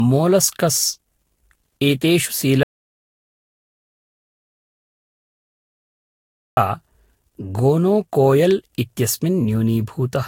Molluscs एतेषु सीलम् gonocoel इत्यस्मिन् न्यूनीभूतः।